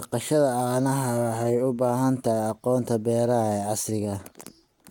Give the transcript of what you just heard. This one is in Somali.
Dhaqashada caanaha waxay u baahan tahay aqoonta beeraha ee casriga ah.